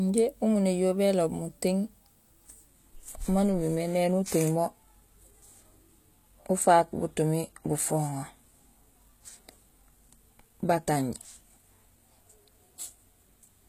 Injé umu néjool béloob muting maan umimé néni uting ufaak butumi bufoŋo: batanj,